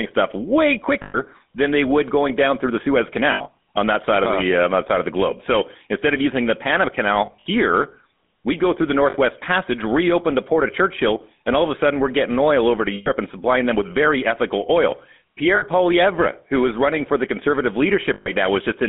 stuff way quicker than they would going down through the Suez Canal on that side of huh. the uh, on that side of the globe. So instead of using the Panama Canal here, we go through the Northwest Passage, reopen the port of Churchill, and all of a sudden we're getting oil over to Europe and supplying them with very ethical oil. Pierre Poilievre, who is running for the conservative leadership right now, was just in